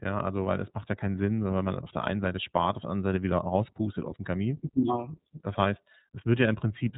ja. Also weil es macht ja keinen Sinn, wenn man auf der einen Seite spart, auf der anderen Seite wieder rauspustet aus dem Kamin. Genau. Das heißt, es wird ja im Prinzip,